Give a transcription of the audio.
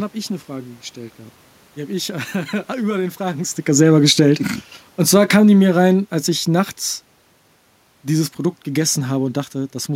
habe ich eine Frage gestellt gehabt. Die habe ich über den Fragensticker selber gestellt. Und zwar kam die mir rein, als ich nachts dieses Produkt gegessen habe und dachte, das